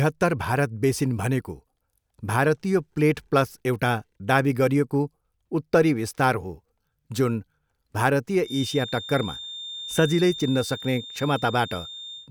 बृहत्तर Bharat basin भनेको भारतीय plate plus एउटा दावी गरिएको उत्तरी विस्तार हो जुन भारतीय एसिया टक्करमा सजिलै चिन्न सक्ने क्षमताबाट